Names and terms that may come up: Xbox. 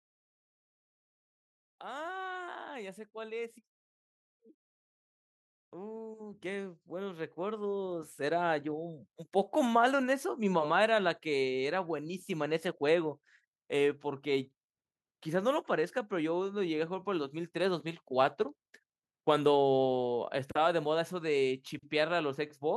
ah, ya sé cuál es. Sí. Uh, qué buenos recuerdos. Era yo un un poco malo en eso. Mi mamá era la que era buenísima en ese juego. Eh, porque quizás no lo parezca, pero yo lo llegué a jugar por el dos dos mil tres, dos mil cuatro, cuando estaba de moda eso de chipear a los Xbox.